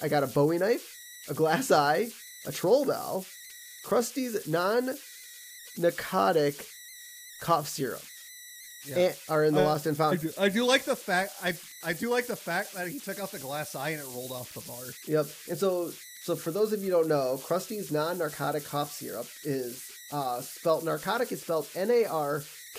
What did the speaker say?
I got a Bowie knife, a glass eye, a troll doll, Krusty's non narcotic cough syrup. Yeah. are in the uh, lost and found. I do, I do, like the fact I I do like the fact that he took out the glass eye and it rolled off the bar. Yep. And so so for those of you don't know, Krusty's non-narcotic cough syrup is uh spelt narcotic is spelled N A R